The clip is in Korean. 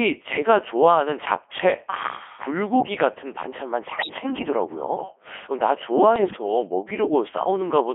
특히 제가 좋아하는 잡채, 아. 불고기 같은 반찬만 잘 챙기더라고요. 어. 나 좋아해서 먹이려고 싸우는가